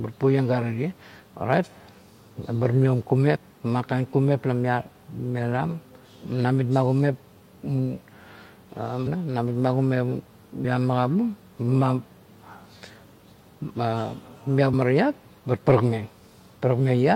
ba puoieng gare tie. Ebar maiom kumep man kain kumep la mialam, namit ma kumep migana, namit ma kumep un iam magabun ba ma meabuam ara iat bar parakmeng, parakmeng iat,